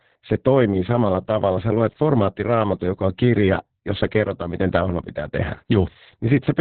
se toimii samalla tavalla. Sä luet formaattiraamaton, joka on kirja, jossa kerrotaan, miten tämä ohjelma pitää tehdä. Joo. Niin sitten sä